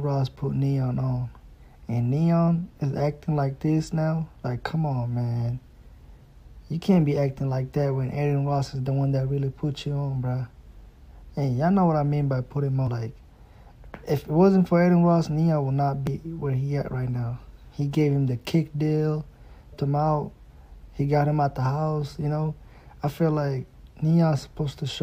Ross put Neon on. And Neon is acting like this now? Like, come on, man. You can't be acting like that when Aaron Ross is the one that really put you on, bruh. And y'all know what I mean by put him on. Like, if it wasn't for Adin Ross, Neon would not be where he at right now. He gave him the kick deal. him out. He got him out the house, you know. I feel like Neon's supposed to